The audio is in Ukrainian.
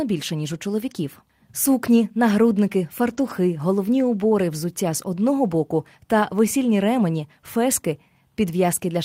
більше ніж у чоловіків. Сукні, нагрудники, фартухи, головні убори, взуття з одного боку та весільні ремені, фески, підв'язки для